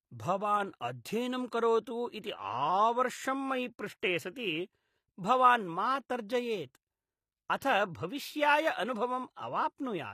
भवान् अध्ययनं करोतु इति आवर्षम् मयि पृष्टे सति भवान् मा तर्जयेत्, अथ भविष्याय अनुभवम् अवाप्नुयात्।